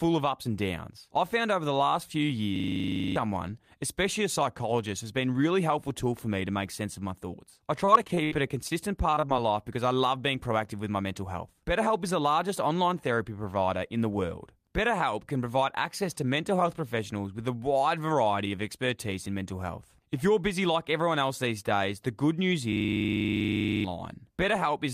full of ups and downs. I've found over the last few years, someone, especially a psychologist, has been a really helpful tool for me to make sense of my thoughts. I try to keep it a consistent part of my life because I love being proactive with my mental health. BetterHelp is the largest online therapy provider in the world. BetterHelp can provide access to mental health professionals with a wide variety of expertise in mental health. If you're busy like everyone else these days, the good news is online. BetterHelp is